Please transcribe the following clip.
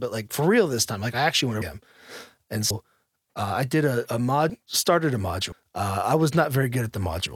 but like for real this time, like I actually want a DM, and so uh, I did a, a, module, started a module. Uh, I was not very good at the module.